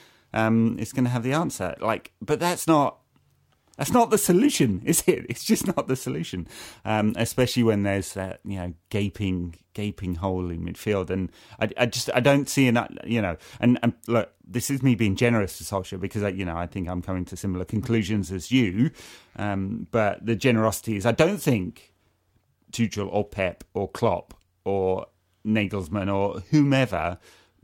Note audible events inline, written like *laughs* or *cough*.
um, is going to have the answer. Like, but that's not that's not the solution, *laughs* is it? It's just not the solution, um, especially when there's that you know gaping gaping hole in midfield, and I, I just I don't see enough, you know. And, and look, this is me being generous to Solskjaer because I, you know I think I'm coming to similar conclusions as you, um, but the generosity is I don't think Tuchel or Pep or Klopp or Nagelsmann or whomever